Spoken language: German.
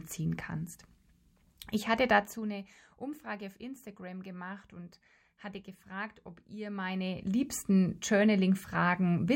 ziehen kannst. Ich hatte dazu eine Umfrage auf Instagram gemacht und hatte gefragt, ob ihr meine liebsten Journaling-Fragen